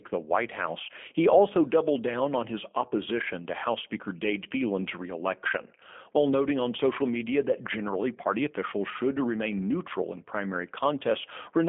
the White House. He also doubled down on his opposition to House Speaker Dade Phelan's reelection, while noting on social media that generally party officials should remain neutral in primary contests.